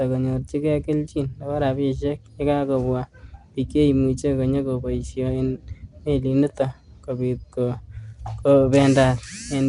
konyorichige keljin ago rapisiek chekakobwa keimuchi nyogoboisien melit niton kobit kobendat eng